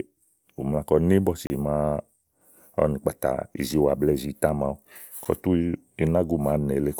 ò, ù mla kɔ ní bɔ̀sì màa ɔwɔ nì kpàtà ìziwà blɛ̀ɛ ìzitã màawu kɔ tú inágu màa nè